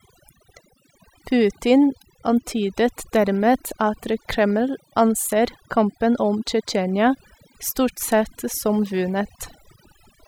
Putin antydet dermed at Kreml anser kampen om Tsjetsjenia stort sett som vunnet.